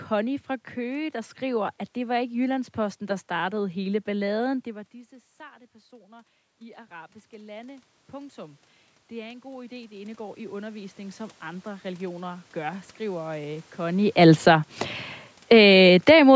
Connie fra Køge, der skriver, at det var ikke Jyllandsposten, der startede hele balladen. Det var disse sarte personer i arabiske lande. Punktum. Det er en god idé, det indgår i undervisning, som andre religioner gør, skriver øh, Connie altså. Øh, derimod